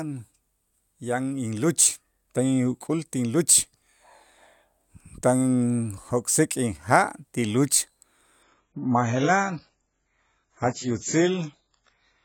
yan inluch tan uk'ul tinluch tan jok'sik inja' ti luch, b'aje'laj jach yutzil